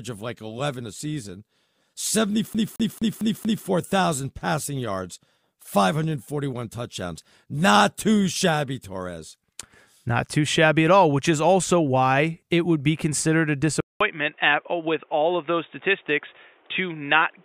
of like 11 a season, 74,000 passing yards, 541 touchdowns. Not too shabby, Torres. Not too shabby at all, which is also why it would be considered a disappointment at, uh, with all of those statistics to not get out of wildcard